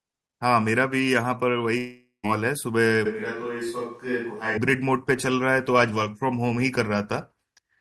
हाँ मेरा भी यहाँ पर वही माहौल है सुबह मेरा तो इस वक्त हाइब्रिड मोड पे चल रहा है तो आज वर्क फ्रॉम होम ही कर रहा था